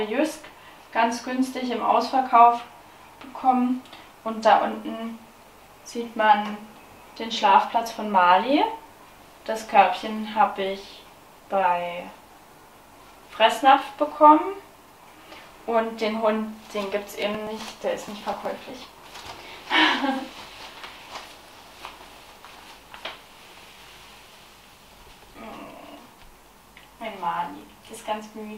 Jysk ganz günstig im Ausverkauf bekommen. Und da unten sieht man den Schlafplatz von Mali. Das Körbchen habe ich bei Fressnapf bekommen. Und den Hund, den gibt es eben nicht, der ist nicht verkäuflich. mein Mani ist ganz müde.